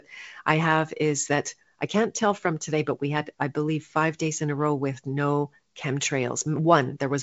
I have is that I can't tell from today, but we had, I believe, five days in a row with no chemtrails. One, there was